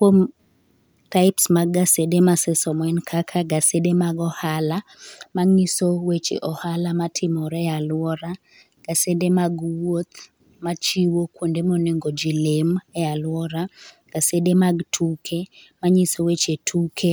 kuom types mag gazede ma asesomo en kaka gasede mag ohala ma ng'iso weche ohala ma timore e aluora, gasede mag wuoth ma chiwo kuonde ma onego ji olim e aluora, gasede mag tuke ma ng'iso weche tuke